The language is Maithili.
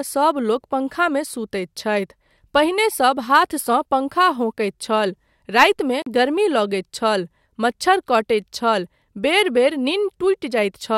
सब लोक पङ्खामे सुतैत छथि, पहिने सब हाथसँ पङ्खा हौंकैत छल, रातिमे गर्मी लगैत छल, मच्छर कटैत छल, बेर बेर नीन्द टूटि जाइत